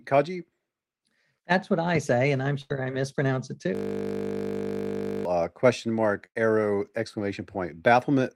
Kaji? That's what I say, and I'm sure I mispronounce it too. uh, question mark, arrow, exclamation point, bafflement